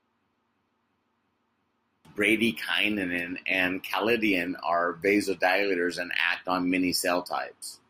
bradykinin and kallidin are vasodilators and act on many cell types.